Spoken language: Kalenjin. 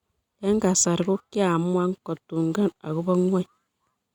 eng kasari ko kiamuan kotungan ako bo ngony.